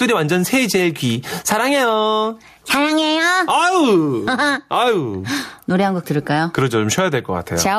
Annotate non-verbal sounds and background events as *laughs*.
완전 세 제일 귀 사랑해요 사랑해요 아유 *laughs* 아유 노래 한 곡 들을까요? 그러죠 좀 쉬어야 될 것 같아요